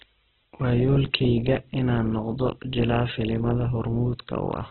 Waa yoolkeyga inaan noqdo jilaa filimada hormuudka u ah.